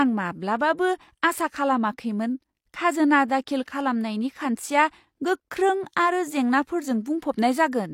आं माब्लाबाबो आसा खालामाखैमोन खाजोना दाखिल खालामनायनि खान्थिया गोख्रों आरो जेंनाफोरजों बुंफबनाय जागोन!